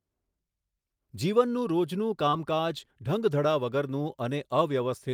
જીવનનું રોજનું કામકાજ ઢંગધડા વગરનું અને અવ્યવસ્થિત